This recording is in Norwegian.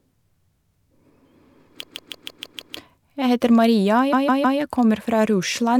Jeg heter Maria, jeg kommer fra Russland.